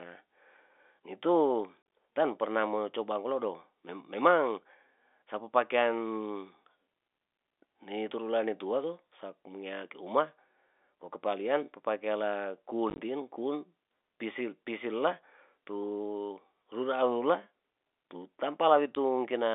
nitu tan perna mocoba kolo do me memang sapa pakean ni turula nitua to sak mangea ku uma ko ke palian papakiala kuntin kun pisil pisila tu ruraan lula tu tampana witu kina